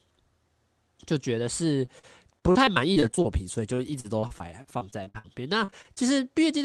就觉得是不太满意的作品，所以就一直都放放在旁边。那其实毕业季